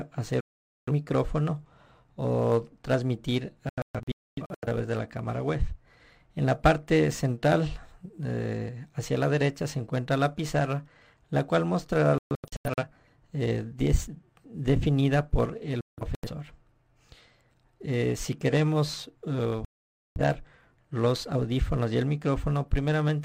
hacer micrófono o transmitir ah, video a través de la cámara web. En la parte central eh, hacia la derecha se encuentra la pizarra, la cual mostrará la pizarra eh, definida por el profesor. Eh, si queremos utilizar los audífonos y el micrófono, primeramente